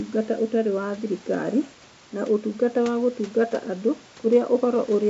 Ũtungata Ũtarĩ wa Thirikari (NGOs) na Ũtungata wa Gũtungata Andũ(CSOs), kũrĩa ũhoro ũrĩa